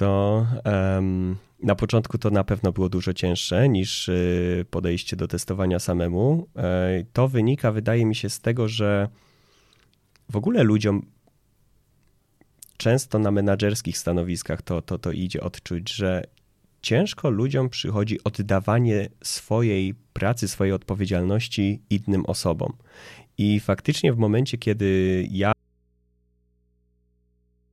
co, um, na początku to na pewno było dużo cięższe niż y, podejście do testowania samemu. To wynika, wydaje mi się, z tego, że w ogóle ludziom często na menedżerskich stanowiskach to, to, to idzie odczuć, że ciężko ludziom przychodzi oddawanie swojej pracy, swojej odpowiedzialności innym osobom. I faktycznie w momencie, kiedy ja